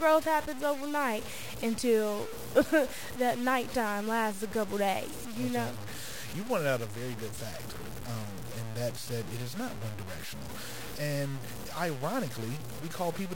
growth happens overnight until that nighttime lasts a couple days. You know, definitely. you pointed out a very good fact, um, and that's that it is not one directional. And ironically, we call people